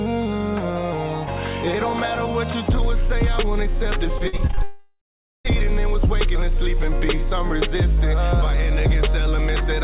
don't matter what you do or say, I won't accept defeat. succeeding in was waking and sleeping peace. I'm resistant. Fighting against elements that